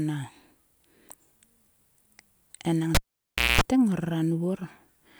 Nang enang kotek ngora nvor